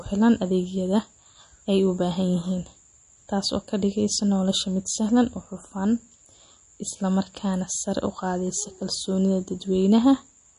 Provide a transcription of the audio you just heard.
uhelan adhegyada ayey ubahanyihin taso kadigeyso nolosha mid hufaan ismarkana sare uqadeysa kalsonida dad weynaha